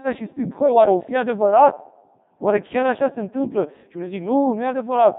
astea și spui, băi, oare o fi adevărat? Oare chiar așa se întâmplă? Și unii zic, nu, nu e adevărat,